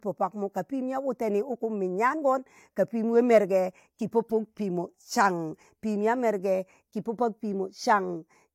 po pakmu, ka piim yaa wuteni ukum min yaangon ka piim yaa merge ki po pok piimo saan, piim yaa merge ki po pak pimo saan,